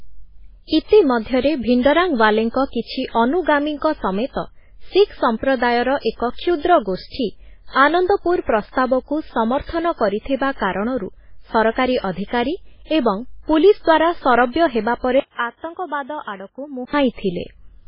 ଇତି ମଧ୍ୟରେ, ଭିଣ୍ଡରାଂୱାଲେଙ୍କ କିଛି ଅନୁଗାମୀଙ୍କ ସମେତ ଶିଖ୍ ସମ୍ପ୍ରଦାୟର ଏକ କ୍ଷୁଦ୍ର ଗୋଷ୍ଠୀ 'ଆନନ୍ଦପୁର ପ୍ରସ୍ତାବ'କୁ ସମର୍ଥନ କରିଥିବା କାରଣରୁ ସରକାରୀ ଅଧିକାରୀ ଏବଂ ପୁଲିସ୍ ଦ୍ୱାରା ଶରବ୍ୟ ହେବା ପରେ ଆତଙ୍କବାଦ ଆଡ଼କୁ ମୁହାଁଇଥିଲେ ।